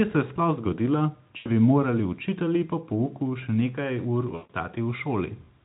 bi se sploh zgodilo, bi morali učitelji po pouku še nekaj ur ostati v šoli?